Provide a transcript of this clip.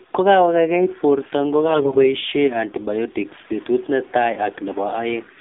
kokakokaikait porto ngo poishe antibiotic petut ne tai ak nebo aeng'